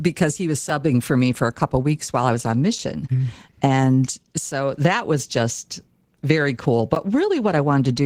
because he was subbing for me for a couple weeks while I was on mission, mm. and so that was just very cool. But really, what I wanted to do